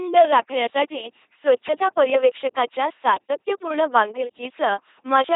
राखण्यासाठी स्वच्छता पर्यवेक्षकाच्या सातत्यपूर्ण बांधिलकीचं